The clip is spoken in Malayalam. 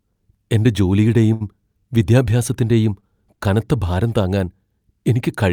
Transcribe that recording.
എന്റെ ജോലിയുടെയും വിദ്യാഭ്യാസത്തിന്റെയും കനത്ത ഭാരം താങ്ങാൻ എനിക്ക്